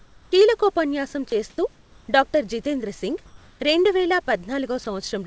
కీలకోపన్యాసం చేస్తూ డాక్టర్ జితేంద్ర సింగ్, రెండు వేల పద్నాలుగో సంవత్సరంలో